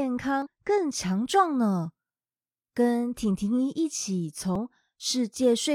健康、更强壮呢。跟婷婷姨一起从。世界睡